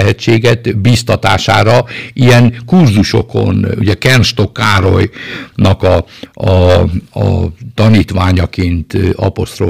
rajztehetséget, biztatására ilyen kurzusokon, ugye Kenstock Károlynak a, a, a tanítványaként apostrofálja